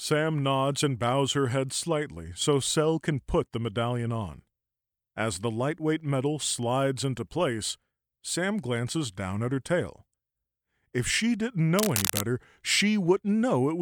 Sam nods and bows her head slightly so Sel can put the medallion on. As the lightweight metal slides into place, Sam glances down at her tail. If she didn't know any better, she wouldn't know it